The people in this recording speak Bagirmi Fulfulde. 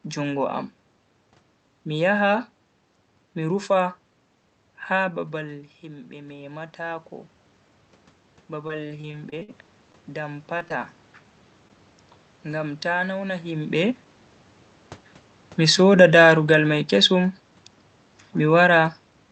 jungo am, mi yaha MI rufa ha babal himbe memata ko babal himbe dampata ngam ta nauna himbe, mi soda darugal mai kesum mi wara